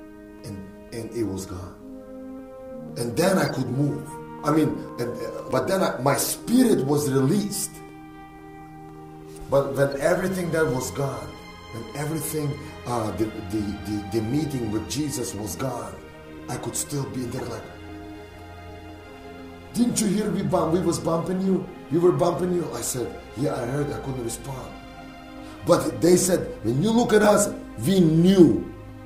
And and it was gone. And then I could move. I mean, and, uh, but then I, my spirit was released. But when everything that was gone, when everything, uh, the, the, the, the meeting with Jesus was gone, I could still be there like, didn't you hear we bump, we was bumping you? You were bumping you? I said, yeah, I heard, I couldn't respond. But they said, when you look at us, we knew.